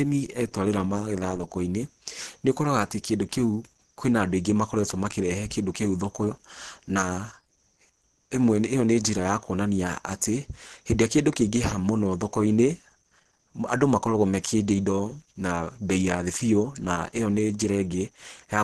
mũrĩmi etwarĩra magetha thoko-inĩ, nĩũkoraga atĩ kĩndũ kĩu kwĩna andũ aingĩ makoretwo makĩrehe kĩndũ kĩu thoko na ĩmwe ĩyo nĩ njĩra ya kwonania atĩ, hĩndĩ ĩrĩa kĩndũ kĩaingĩha mũno thoko-inĩ andũ makoragwo makĩendia indo na bei ya thĩ biũ, na ĩyo nĩ njĩra ĩngĩ ya